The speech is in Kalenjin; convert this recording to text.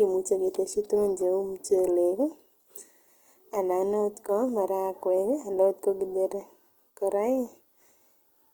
kimuche keteshi tukun cheu muchelek kii aln ot ko marakwek kii alan ot ko kiteri. Koraa iih